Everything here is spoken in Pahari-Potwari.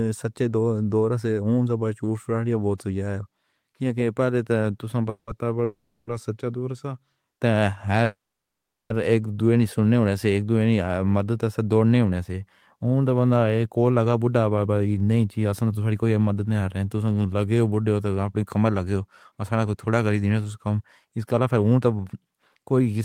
سچے دور سے ہوں۔ مجھے بہت سوچ آئی ہے کہ پہلے تو بتایا بڑا سچا دور تھا تاہم ہر ایک دوسری سننیوں سے یکدوسری مدد سے دوڑنے سے وہاں تا ہم نے کہا لگا بودھا بابا نہیں چاہیے، کوئی مدد نہیں کر رہا ہے تو لگے بودھے ہو تو آپ کی کمر لگی ہو اور ثانا کو تھوڑا کر دیں گے تو اس کا کوئی کسی